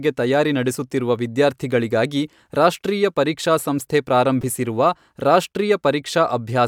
ತಯಾರಿ ನಡೆಸುತ್ತಿರುವ ವಿದ್ಯಾರ್ಥಿಗಳಿಗಾಗಿ ರಾಷ್ಟ್ರೀಯ ಪರೀಕ್ಷಾ ಸಂಸ್ಥೆ ಪ್ರಾರಂಭಿಸಿರುವ ರಾಷ್ಟ್ರೀಯ ಪರೀಕ್ಷಾ ಅಭ್ಯಾಸ್